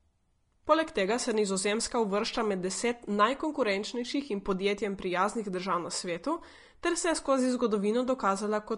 Poleg tega se Nizozemska uvršča med deset najkonkurenčnejših in podjetjem prijaznih držav na svetu ter se je skozi zgodovino dokazala